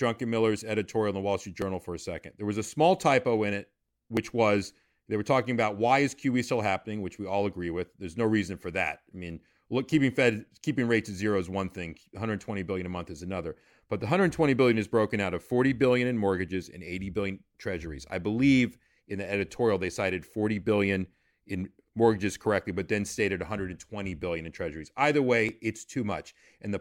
Druckenmiller's editorial in the Wall Street Journal for a second. There was a small typo in it, which was they were talking about why is QE still happening, which we all agree with. There's no reason for that. I mean, look, keeping Fed keeping rates at zero is one thing. 120 billion a month is another. But the 120 billion is broken out of 40 billion in mortgages and 80 billion treasuries. I believe in the editorial they cited 40 billion in mortgages correctly, but then stated 120 billion in treasuries. Either way, it's too much. And the